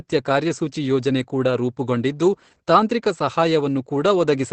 ಕಾರ್ಯಸೂಚಿ ಯೋಜನೆ ಕೂಡ ರೂಪುಗೊಂಡಿದ್ದು, ತಾಂತ್ರಿಕ ಸಹಾಯವನ್ನು ಕೂಡಒದಗಿಸಲಾಗಿದೆ.